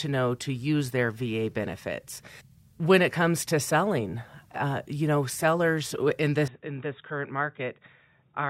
to know to use their VA benefits. When it comes to selling, uh, you know, sellers in this in this current market